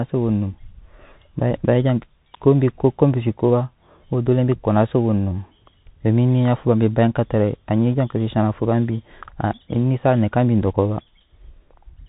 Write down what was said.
baya ke ko bi ko obi zo ko ba woo dɔle bi konase owɛ onum domi ene afubi bi a eni saa neka bi dɔɔkɔ ba